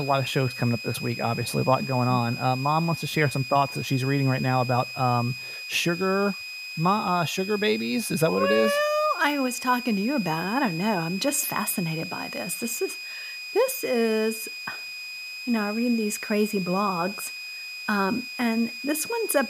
lot of shows coming up this week. Obviously, a lot going on. Uh, Mom wants to share some thoughts that she's reading right now about um, sugar, ma, uh, sugar babies. Is that what well, it is? I was talking to you about. It. I don't know. I'm just fascinated by this. This is this is, you know, I read these crazy blogs, um, and this one's